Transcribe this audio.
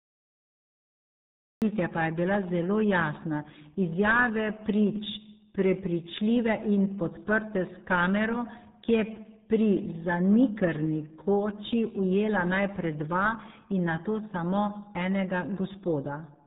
tožilke pa je bila zelo jasna, izjave prič prepričljive in podprte s kamero, ki je pri zanikrni koči ujela najprej dva in nato samo enega gospoda.